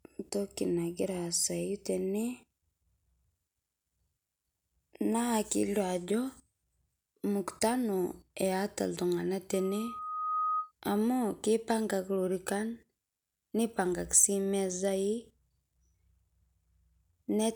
entoki nagira aasayu tene, naa kelio ajo mukutana eata iltung'ana tene, amu keipang'aki sii ilorikan, neipang'aki sii aitoki imesai,